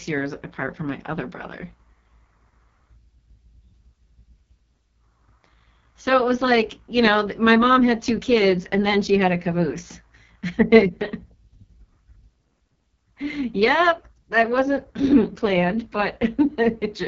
years apart from my other brother. So it was like, you know, th- my mom had two kids and then she had a caboose. Yep, that wasn't planned, but it